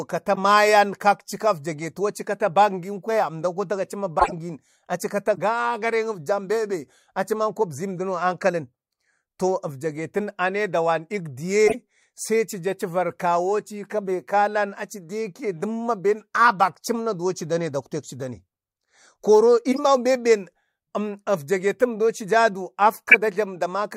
kata mayan kakci, kafjagatu, aci kata bangin kwaya-əmdan kotagaci ma bangin aci kata gagaren afjan, acimanko abzi anduno ankalən. To efjagetan ane dawan igdiye sai aci ju acivarkawo, aci ika be kala koro bengaɗe abakcimna duwon acidane. Koro iman bembe efjagetam duno aci jedu da jlami da mako